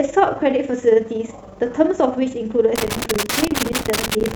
sought credit facilities the terms of which included having to repay within seven days